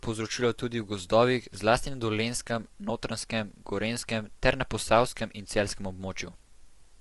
povzročilo tudi v gozdovih, zlasti na Dolenjskem, Notranjskem, Gorenjskem ter na posavskem in celjskem območju.